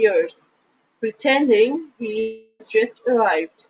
appears, pretending he just arrived.